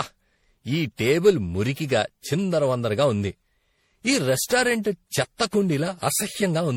ఈ టేబుల్ మురికిగా, చిందరవందరగా ఉంది, ఈ రెస్టారెంట్ చెత్త కుండీలా, అసహ్యంగా ఉంది!!